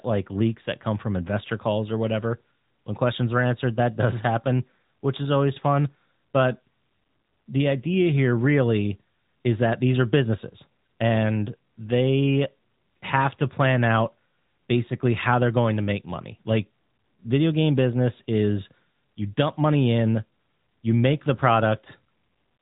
like leaks that come from investor calls or whatever when questions are answered. That does mm-hmm. happen, which is always fun. But the idea here really is that these are businesses and they have to plan out basically how they're going to make money. Like video game business is you dump money in, you make the product,